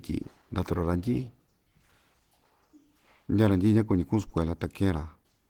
ityi ndatu‑ra randyi'i indya randyi'i ñakuñi ku'un skuela ta keen‑ra